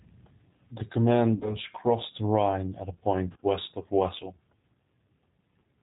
The Commandos crossed the Rhine at a point west of Wesel.